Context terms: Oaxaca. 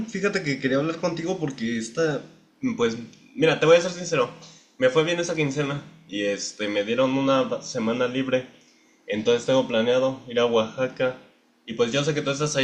fíjate que quería hablar contigo porque esta, pues, mira, te voy a ser sincero, me fue bien esa quincena y este, me dieron una va- semana libre, entonces tengo planeado ir a Oaxaca y pues yo sé que tú estás